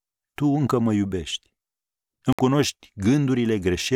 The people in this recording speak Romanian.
Tu încă mă iubești. Îmi cunoști gândurile, greșelile,